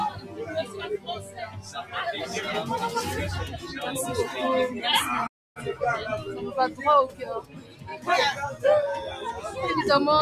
Ça me va droit au cœur. Évidemment,